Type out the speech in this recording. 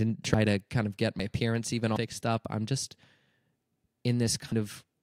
didn't try to kind of get my appearance even all fixed up. I'm just in this kind of